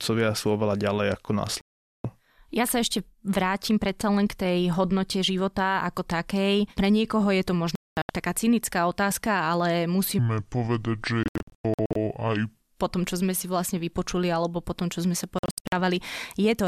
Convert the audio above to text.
sudcovia sú oveľa ďalej ako na Slovensku. Ja sa ešte vrátim predsa len k tej hodnote života ako takej. Pre niekoho je to možno, že až taká cynická otázka, ale musíme povedať, že je to aj po tom, čo sme si vlastne vypočuli alebo po tom, čo sme sa porozprávali, je to